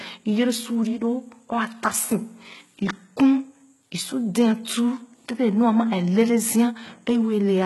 i yɛrɛ suuri loo or a tasi i kum o su dēē tuun dèdèn nu ama ɛɛh lele zia ee iwɛɛ le